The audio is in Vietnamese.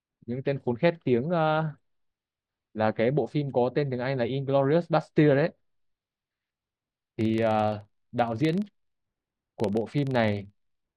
những tên khốn khét tiếng ờ, là cái bộ phim có tên tiếng Anh là Inglourious Basterds đấy thì ờ, đạo diễn của bộ phim này